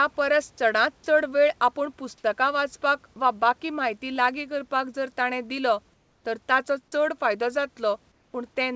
परस चडांत चड वेळ आपूण पुस्तकां वाचपाक वा बाकी म्हायती लागी करपाक जर ताणें दिलो तर ताचो चड फायदो जातलो पूण तें